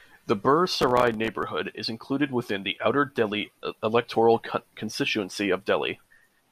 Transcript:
The Ber Sarai neighbourhood is included within the "Outer Delhi" electoral constituency of Delhi.